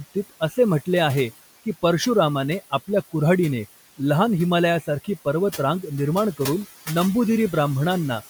आवृत्तीत असे म्हटले आहे की परशुरामाने आपल्या कुऱ्हाडीने लहान हिमालयासारखी पर्वतरांग निर्माण करून, नंबूदिरी ब्राह्मणांना